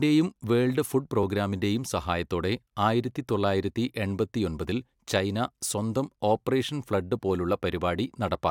World food പ്രോഗ്രാമിന്റെയും സഹായത്തോടെ ആയിരത്തി തൊള്ളായിരത്തി എൺപത്തിയൊമ്പതിൽ ചൈന സ്വന്തം ഓപ്പറേഷൻ ഫ്ലഡ് പോലുള്ള പരിപാടി നടപ്പാക്കി.